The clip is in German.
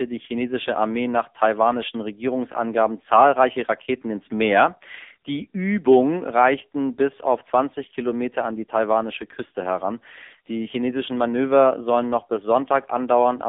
die chinesische Armee nach taiwanischen Regierungsangaben zahlreiche Raketen ins Meer. Die Übungen reichten bis auf 20 Kilometer an die taiwanische Küste heran. Die chinesischen Manöver sollen noch bis Sonntag andauern. Am